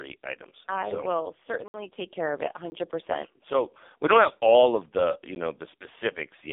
free items. I so, will certainly take care of it 100%. So we don't have all of the, you know, the specifics